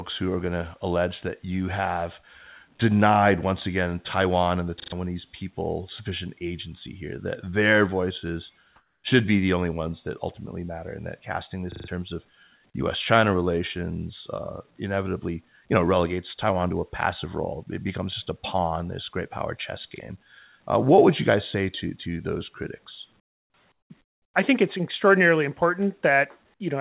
folks who are going to allege that you have denied once again Taiwan and the Taiwanese people sufficient agency here, that their voices should be the only ones that ultimately matter, and that casting this in terms of U.S. China relations uh, inevitably, you know, relegates Taiwan to a passive role. It becomes just a pawn, this great power chess game. Uh, what would you guys say to to those critics? I think it's extraordinarily important that you know,